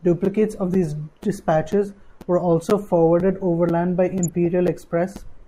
Duplicates of these dispatches were also forwarded overland by the imperial express.